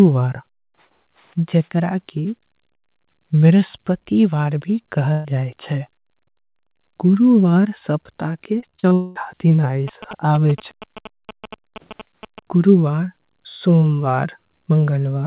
एकरा के बृहस्पति वार भी कहे जाय छीये। गुरुवार सप्ताह के चौथा दिन आय छीये। गुरुवार, सोमवार, मंगलवार,